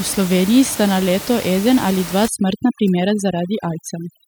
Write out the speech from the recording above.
V Sloveniji sta na leto eden ali dva smrtna primera zaradi aidsa.